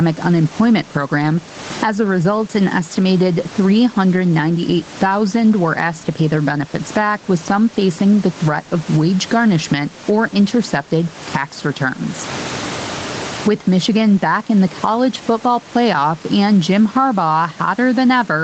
unemployment program. As a result, an estimated 398,000 were asked to pay their benefits back, with some facing the threat of wage garnishment or intercepted tax returns. With Michigan back in the college football playoff and Jim Harbaugh hotter than ever,